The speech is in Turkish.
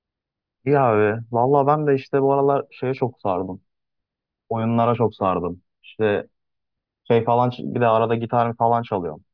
İyi abi. Vallahi ben de işte bu aralar şeye çok sardım. Oyunlara çok sardım. İşte şey falan bir de arada gitar falan çalıyorum.